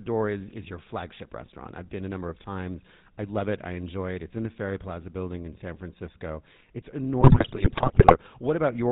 Door is, is your flagship restaurant. I've been a number of times. I love it. I enjoy it. It's in the Ferry Plaza building in San Francisco. It's enormously popular. What about your